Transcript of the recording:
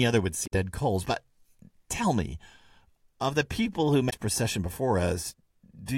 other would seem dead coals. But tell me, of the people who procession before us, do